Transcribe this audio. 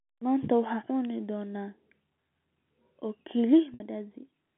Maanta waxaan cuni doonaa oo kaliya mandazi